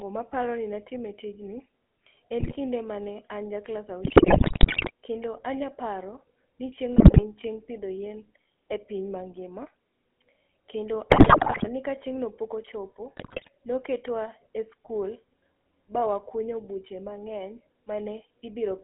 maparo ni natime e tijni, en kinde mane an ja klas auchiel, kendo anyaparo, ni chieng'no ne en chieng' pidho yien, e piny mangima. Kendo anyaparo ni ka chieng'no pok ochopo, noketwa e skul, ba wakunyo buche mang'eny mane, ibiro